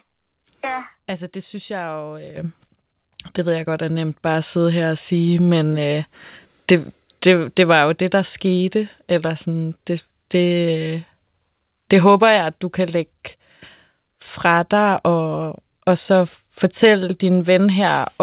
Ja. Altså, det synes jeg jo... Øh, det ved jeg godt er nemt bare at sidde her og sige, men øh, det, det, det var jo det, der skete. Eller sådan, det, det, det håber jeg, at du kan lægge fra dig og, og så fortælle din ven her